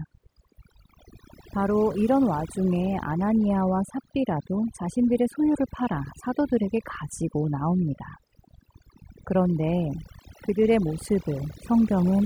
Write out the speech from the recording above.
바로 이런 와중에 아나니아와 삽비라도 자신들의 소유를 팔아 사도들에게 가지고 나옵니다. 그런데 그들의 모습을 성경은